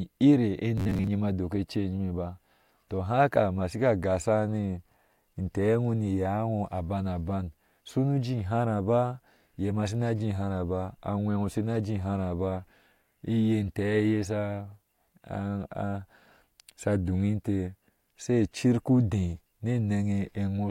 ire anaŋa ciyime ba ts laka ma shiga gasha, ni inte wɔɔ iyaa wɔɔ aban aban sunu je ihárá ba iyema sina je iharaba aŋweewu shine je ihare ba ige inteeye she dug inte sai ar kudee ne anaŋ ewɔɔ